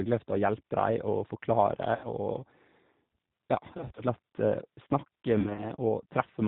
fikk lov til å hjelpe de og forklare og, ja, rett og slett snakke med og treffe